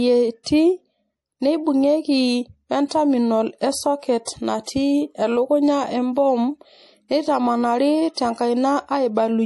nayieti neibung'ieki wentaminol esoket natii elukunya emboom neitamanari te nkaina aaibalunye